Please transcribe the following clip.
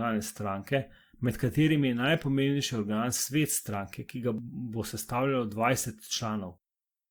organe stranke, med katerimi je najpomembnejši organ Svet stranke, ki ga bo sestavljajo dvajset članov.